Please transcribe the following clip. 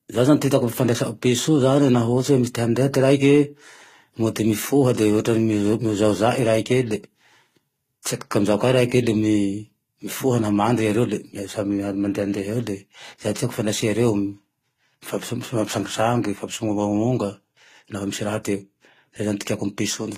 Zaho zane ty hitako fifandraisan'ny piso io laha ohatsy misy te handeha ty raike mody mifoha. De ohatsiny mizahozahy raike le tseriky amin'izay koa raike, mifoha na mandry ereo. Le samy mandehandeha eo le, zay ty haiko fa lasa ereo mifampi- mifampisangisangy, mifampisomongamonga. Lafa misy raha ty eo, zay zane ty raha trehako amy ty piso io amy